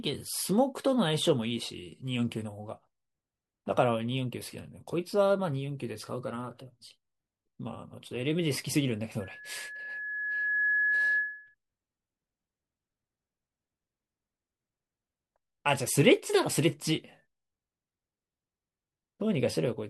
直、スモークとの相性もいいし、249の方が。だから俺249好きなんだよ。こいつはまあ249で使うかなって感じ。まあ、あのちょっと LMG 好きすぎるんだけど俺。あ、じゃあスレッジだろ、スレッジ。どうにかしろよ、こい